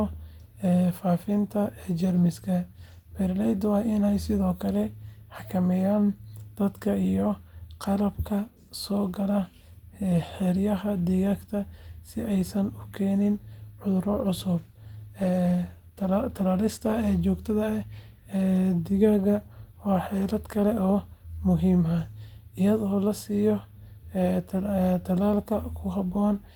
faafidda jeermiska. Beeraleydu waa inay sidoo kale xakameeyaan dadka iyo qalabka soo gala xeryaha digaaga si aysan u keenin cudurro cusub. Talaalista joogtada ah ee digaaga waa xeelad kale oo muhiim ah, iyadoo la siiyo tallaalka ku habboon